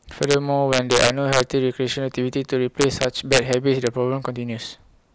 furthermore when there are no healthy recreational activities to replace such bad habits the problem continues